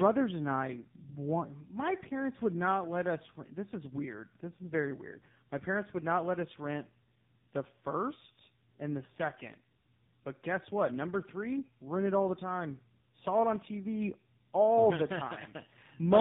brothers and I want my parents would not let us rent. This is weird. This is very weird. My parents would not let us rent the first and the second. But guess what? Number 3, rent it all the time. Saw it on TV all the time.